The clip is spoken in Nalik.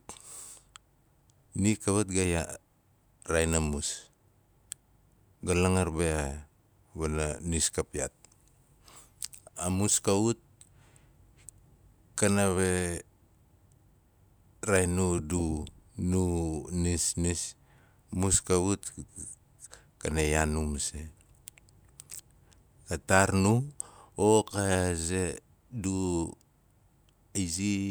ni kawat ga yaa- ga raain a mus, ga langur be wana nis ka piyaat. A mus ka ut kana we, raain nu du nu nis, nis, mus ka ut k- k- kana yaan nu mase, ka taar nu o ka ze du izi